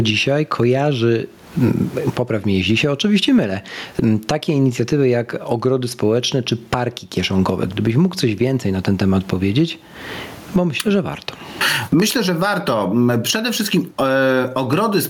dzisiaj kojarzy, mm, popraw mnie jeśli się oczywiście mylę, mm, takie inicjatywy jak ogrody społeczne czy parki kieszonkowe. Gdybyś mógł coś więcej na ten temat powiedzieć, bo myślę, że warto. Myślę, że warto. Mm, przede wszystkim e, ogrody